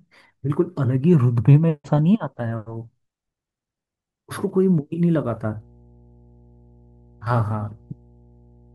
बिल्कुल अलग ही रुतबे में ऐसा नहीं आता है वो उसको कोई मुंह ही नहीं लगाता हाँ हाँ